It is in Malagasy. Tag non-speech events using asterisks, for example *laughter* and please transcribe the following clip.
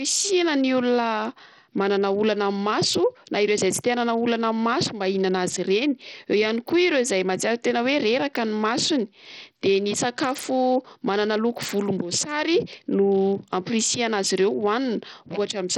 ampirisiana ny olona manana olana amin'ny maso *noise* na ireo izay tsy te anana olana amin'ny maso mba hihinana azy ireny, eo ihany koa ireo izay mahatsiaro tena oe reraka ny masony. De ny sakafo manana loko volomboasary *noise* no ampirisiana azy ireo hoanina: *noise* ohatra